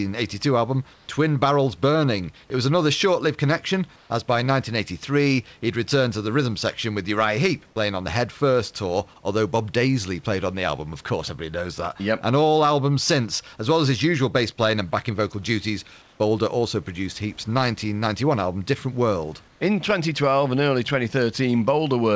1982 album Twin Barrels Burning. It was another short lived connection, as by 1983 he'd returned to the rhythm section with Uriah Heep, playing on the Head First tour, although Bob Daisley played on the album, of course, everybody knows that. Yep. And all albums since, as well as his usual bass playing and backing vocal duties, Boulder also produced Heep's 1991 album Different World. In 2012 and early 2013, Bolder worked